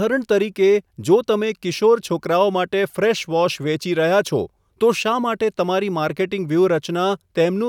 ઉદાહરણ તરીકે, જો તમે કિશોર છોકરાઓ માટે ફ્રેશ વોશ વેચી રહ્યા છો, તો શા માટે તમારી માર્કેટિંગ વ્યૂહરચના તેમનું